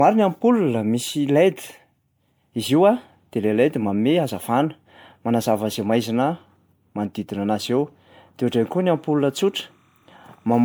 maro ny ampola: misy led, izy io a de le led manome hazavana, manazava zay maizina manodidina anazy eo. De ohatr'zay koa ny ampola tsotra,